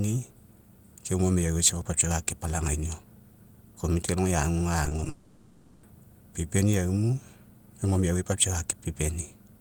oi emu miauai safa, papiau ake palagainio. Kominiti alogai ga aguoma Pipeni aumu, emu miauai papiau ake pipeni.